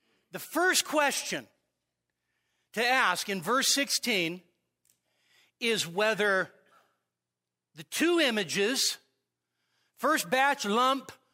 the first question to ask in verse 16 is whether the two images, first batch, lump,